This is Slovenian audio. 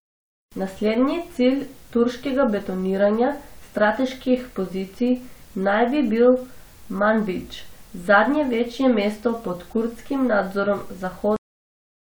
Naslednji cilj turškega betoniranja strateških pozicij naj bi bil Manbidž, zadnje večje mesto pod kurdskim nadzorom zahodno reke